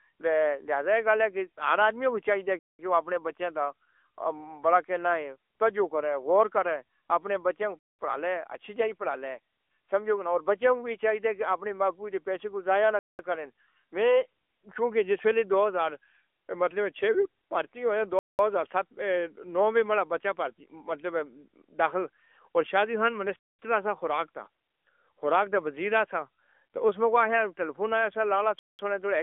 اے کہ ہر آدمی کو چاہیے کہ او اپنے بچّوں دا اُمّڑا کے نہیں تَجُر کرے، گور کرے۔ اپنے بچّوں کو پڑھا لے، اچّھی طرح پڑھا لے، سمجھو نا۔ تے بچّوں کو وی چاہیے کہ اپنی باقی دے پیسے کو ضائع نہ کرن۔ میں کیوں کہ جس ویلے دو ہزار، یعنی چھے وی بھرتی ہوئے، دو ہزار ستّاراں وچّ، ساڈا بچّہ بھرتی (یعنی داخل) تے شادی خان منسٹر حصہ خوراک دا سی۔ خوراک دا وزیر سی، تے اس وچّ اوہی ٹیلیفون آیا سی، لالا سُنایا تاں